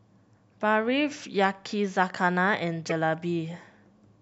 Barfi Yakizakana and Jalebi